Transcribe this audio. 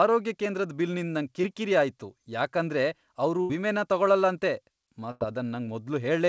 ಆರೋಗ್ಯ ಕೇಂದ್ರದ್ ಬಿಲ್ ನಿಂದ್ ನಂಗ್ ಕಿರ್ಕಿರಿ ಆಯ್ತು ಯಾಕಂದ್ರೆ ಅವ್ರು ವಿಮೆನ ತಗೋಳಲ್ಲ ಅಂತೆ, ಮತ್ ಅದನ್ ನಂಗ್ ಮೊದ್ಲು ಹೇಳೇ